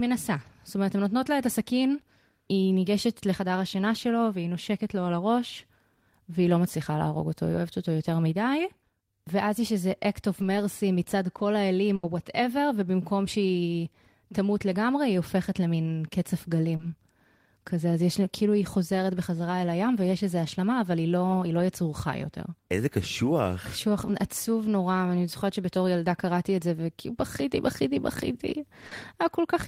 מנסה. זאת אומרת, הן נותנות לה את הסכין, היא ניגשת לחדר השינה שלו, והיא נושקת לו על הראש. והיא לא מצליחה להרוג אותו, היא אוהבת אותו יותר מדי. ואז יש איזה act of mercy מצד כל האלים או וואטאבר, ובמקום שהיא תמות לגמרי, היא הופכת למין קצף גלים. כזה, אז יש, כאילו היא חוזרת בחזרה אל הים ויש איזו השלמה, אבל היא לא, היא לא יצור חי יותר. איזה קשוח. קשוח, עצוב נורא, אני זוכרת שבתור ילדה קראתי את זה, וכאילו בכיתי, בכיתי, בכיתי. היה כל כך